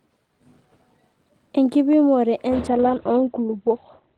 Enkipimore enchalan oo nkulupuok.